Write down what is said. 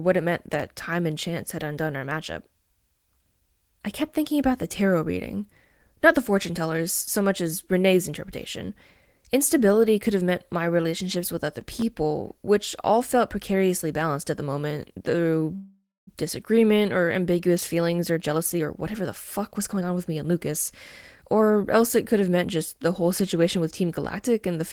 what it meant that time and chance had undone our matchup. I kept thinking about the tarot reading. Not the fortune teller's, so much as Renee's interpretation. Instability could have meant my relationships with other people, which all felt precariously balanced at the moment through disagreement or ambiguous feelings or jealousy or whatever the fuck was going on with me and Lucas. Or else it could have meant just the whole situation with Team Galactic and the